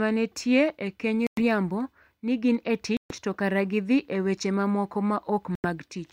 nitie e keny riambo ni gin e tich to kare gidhii e weche mamoko ma ok mag tich.